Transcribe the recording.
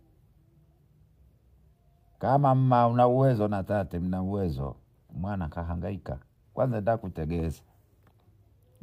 Kama muma mnauwezo natate munawezo makahangaika kwanza takutegeza